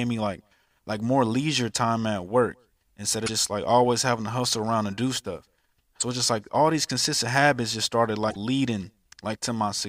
me like like more leisure time at work instead just like always having to hustle around and do stuff. So it's just like all these consistent habits just started like leading like to my